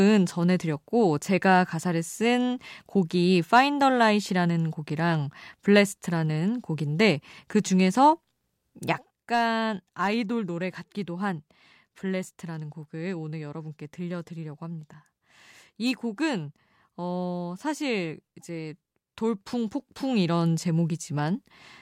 전해드렸고 제가 가사를 쓴 곡이 Find the Light이라는 곡이랑 Blessed라는 곡인데 그 중에서 약간 아이돌 노래 같기도 한 블레스트라는 곡을 오늘 여러분께 들려드리려고 합니다. 이 곡은 어 사실 이제 돌풍 폭풍 이런 제목이지만